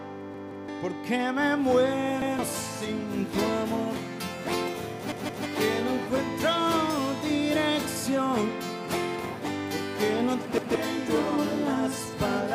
porque me muero sin tu amor, que no encuentro